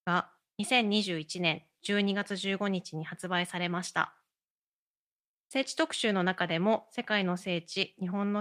が2021年12月15日に発売されました。聖地特集の中でも世界の聖地、日本の